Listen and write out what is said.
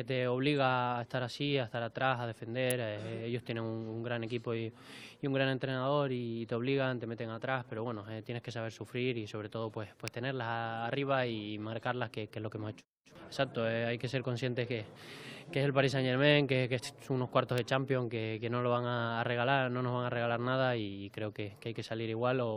te obliga a estar así, a estar atrás, a defender, eh, ellos tienen un, gran equipo y, un gran entrenador y te obligan, te meten atrás, pero bueno, eh, tienes que saber sufrir y sobre todo pues, pues tenerlas arriba y marcarlas, que, que es lo que hemos hecho. Exacto, hay que ser conscientes que que es el Paris Saint Germain, que, es unos cuartos de Champions que, no lo van a regalar, no nos van a regalar nada y creo que, hay que salir igual